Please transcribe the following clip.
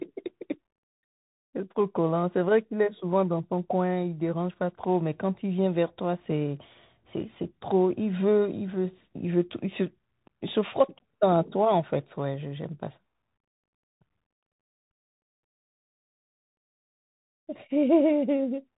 C'est trop collant. C'est vrai qu'il est souvent dans son coin, il dérange pas trop, mais quand il vient vers toi, c'est c'est c'est trop. Il veut, il veut, il veut tout. Il se, il se frotte tout le temps à toi, en fait. Ouais, je j'aime pas ça.